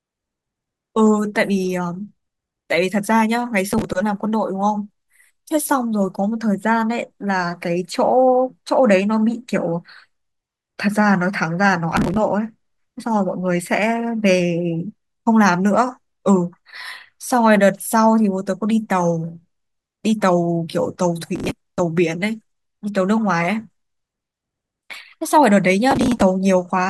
Ừ, tại vì, ờ, tại vì thật ra nhá, ngày xưa bố tớ làm quân đội đúng không? Thế xong rồi có một thời gian đấy là cái chỗ chỗ đấy nó bị kiểu thật ra nói thẳng ra nó ăn hối lộ ấy xong rồi mọi người sẽ về không làm nữa ừ xong rồi đợt sau thì bố tớ có đi tàu đi tàu kiểu tàu thủy ấy tàu biển ấy đi tàu nước ngoài ấy Thế xong rồi đợt đấy nhá đi tàu nhiều